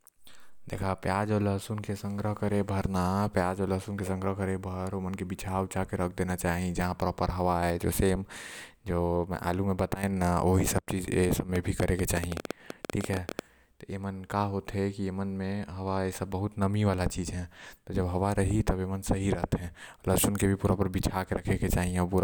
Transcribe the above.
प्याज आऊ लहसुन के संग्रह करे बर ओमन के बिछा के रख देना चाही सही तरीका से आऊ अच्छा तरीका से ऑक्सीजन आए जेन से ओमा बीमारी न लगें। आऊ जैसन आलू ला संग्रह